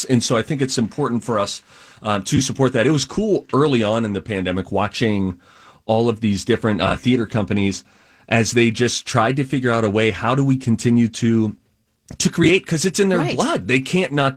And so I think it's important for us um, to support that. It was cool early on in the pandemic watching all of these different uh, theater companies as they just tried to figure out a way how do we continue to to create because it's in their right. blood they can't not